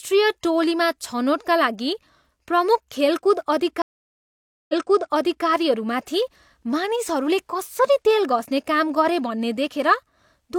टोलीमा छनोटका लागि प्रमुख खेलकुद अधिकारीहरूमाथि मानिसहरूले कसरी तेल घस्ने काम गरे भन्ने देखेर